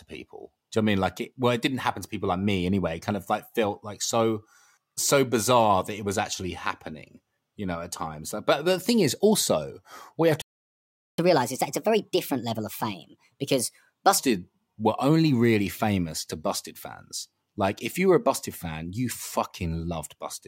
people you know I mean? Like, it, well, it didn't happen to people like me anyway. It kind of like felt like so, so bizarre that it was actually happening, you know, at times. But the thing is also, what you have to realize is that it's a very different level of fame because Busted were only really famous to Busted fans. Like, if you were a Busted fan, you fucking loved Busted,